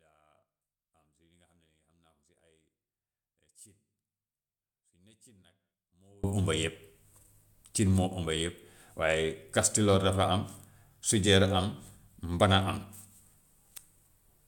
laa xam si yi nga xam ne ni xam naa ko si ay cin. Su ñu nee cin nag moo umba yëpp, cin moo umba yëpp, waaye kastiloor dafa am, sujeet am, mbana am.